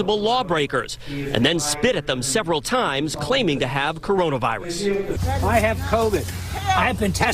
lawbreakers and then spit at them several times, claiming to have coronavirus. I have COVID. I have been tested